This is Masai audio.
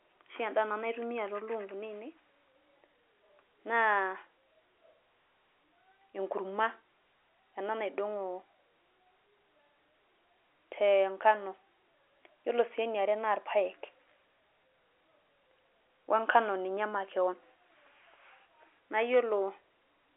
oshi edaa naitumia nanu too ropiyiani aainei naa enkurma ena naidongo te nkano, we nkano ninye makewon, iyiolo